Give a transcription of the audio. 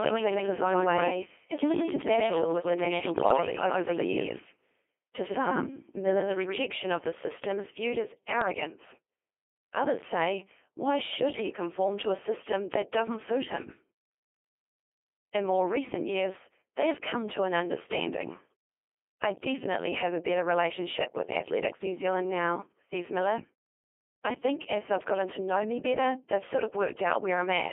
doing things his own way has led to battles with the national body over the years. To some, Millar's rejection of the system is viewed as arrogance. Others say, why should he conform to a system that doesn't suit him? In more recent years, they have come to an understanding. I definitely have a better relationship with Athletics New Zealand now, says Millar. I think as they've gotten to know me better, they've sort of worked out where I'm at.